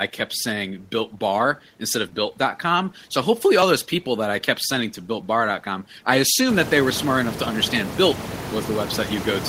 I kept saying built bar instead of built.com. So, hopefully, all those people that I kept sending to builtbar.com, I assume that they were smart enough to understand built was the website you go